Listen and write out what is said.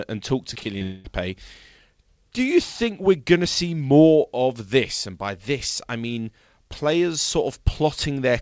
and talk to Kylian Mbappe. Do you think we're going to see more of this? And by this, I mean players sort of plotting their